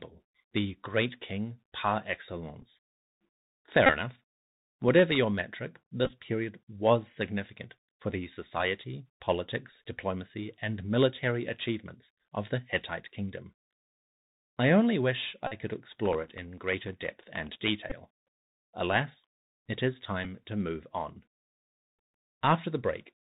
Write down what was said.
the great king par excellence. Fair enough. Whatever your metric, this period was significant for the society, politics, diplomacy, and military achievements of the Hittite kingdom. I only wish I could explore it in greater depth and detail. Alas, it is time to move on. After the break,